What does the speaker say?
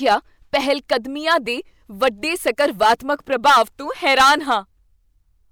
ਪਹਿਲਕਦਮੀਆਂ ਦੇ ਵੱਡੇ ਸਕਰਵਾਤਮਕ ਪ੍ਰਭਾਵ ਤੋਂ ਹੈਰਾਨ ਹਾਂ।